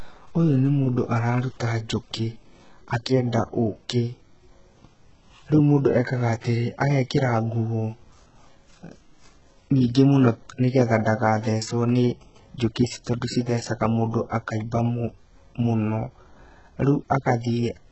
Ũyũ nĩ mũndũ araruta njũkĩ akĩenda ũkĩ. Rĩu mũndũ ekaga atĩrĩrĩ, agekĩra nguo nyingĩ mũno, nĩgetha ndagathecwo nĩ njũkĩ ici, tondũ cithecaga mũndũ akaimba mũno, rĩũ agathiĩ,